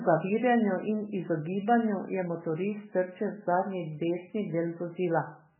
zaviranju in izogibanju je motorist trčil v zadnji desni del vozila.